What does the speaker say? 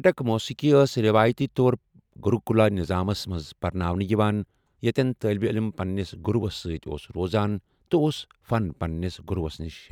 موسیقی ٲسۍ رِوایتی طور گروکلا نظامَس منٛز پرناونہٕ یِوان، یتٮ۪ن طالبہِ علم پننِس گروَس سۭتۍ اوس روزان تہٕ اوس فن پننِس گروَس نِش